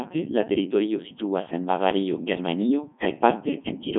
Parte la teritorio situas en Bavario, Germanio kaj parte en